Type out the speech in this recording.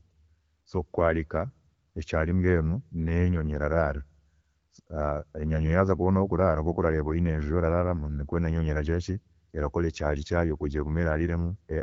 okwaarika ekyaari mbwenu niho enyonyi eraraara. Enyonyi yaaza kubona ahokuraara nkoku orareeba oyine enju yokuraaramu nikwe nenyonyi eragira ki, erakora ekyaari kyayo kugira ngu